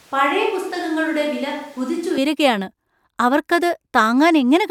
പഴയ പുസ്തകങ്ങളുടെ വില കുതിച്ചുയരുകയാണ്. അവർക്ക് അത് താങ്ങാൻ എങ്ങനെ